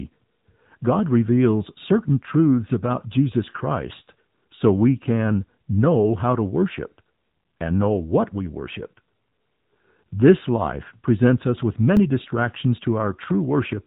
God reveals certain truths about Jesus Christ so we can know how to worship and know what we worship. This life presents us with many distractions to our true worship